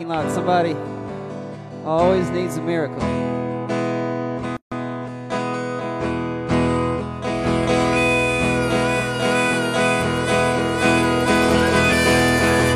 lot, somebody always needs a miracle.